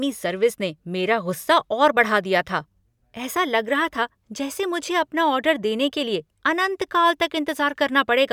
Service ने मेरा गुस्सा और बढ़ा दिया था। ऐसा लग रहा था जैसे मुझे अपना ऑर्डर देने के लिए अनंत काल तक इंतज़ार करना पड़ेगा।